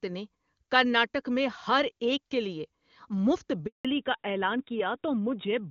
نے کرناٹک میں ہر ایک کے لیے مفت بجلی کا اعلان کیا تو مجھے